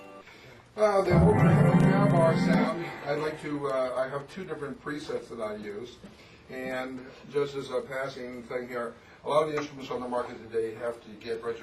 two different presets that I use. And just as a passing thing here, a lot of the instruments on the market today have to get